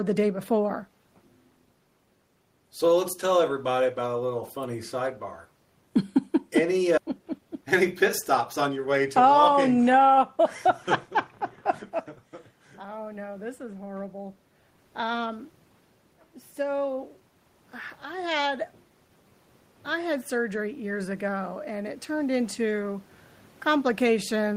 the day before. So let's tell everybody about a little funny sidebar. any any pit stops on your way to oh, walking? Oh no. oh no, this is horrible. Um, so I had I had surgery years ago, and it turned into complications.